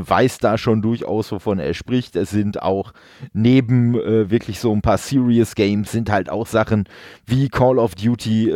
weiß da schon durchaus, wovon er spricht. Es sind auch neben äh, wirklich so ein paar Serious Games sind halt auch Sachen wie Call of Duty,